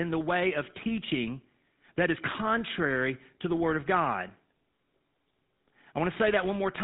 in the way of teaching that is contrary to the Word of God. I want to say that one more